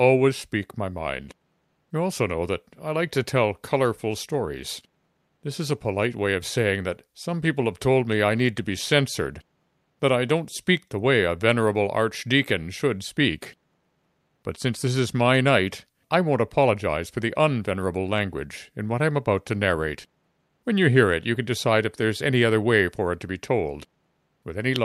always speak my mind. You also know that I like to tell colorful stories. This is a polite way of saying that some people have told me I need to be censored, that I don't speak the way a venerable archdeacon should speak. But since this is my night, I won't apologize for the unvenerable language in what I'm about to narrate. When you hear it, you can decide if there's any other way for it to be told. With any